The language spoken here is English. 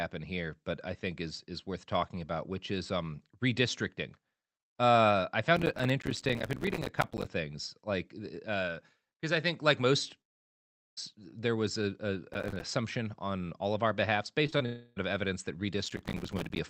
happen here, but I think is is worth talking about, which is um, redistricting. Uh, I found it an interesting. I've been reading a couple of things, like because uh, I think, like most there was a, a, an assumption on all of our behalfs, based on of evidence, that redistricting was going to be a